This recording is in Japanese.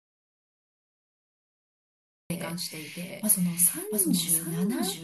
すごい大て。まあ、その37、